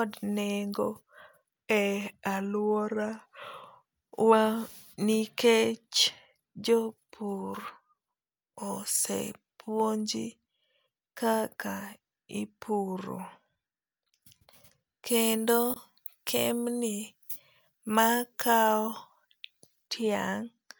nengo e aluora wa nikech jopur osepuonji kaka ipuro. Kendo kembni ma kaw tiang'